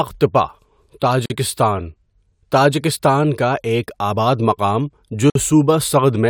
تپہ، Tajikistan Tajikistan کا ایک آباد مقام جو صوبہ سغد میں